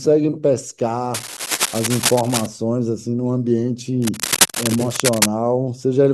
conseguem pescar as informações assim num ambiente emocional, seja ele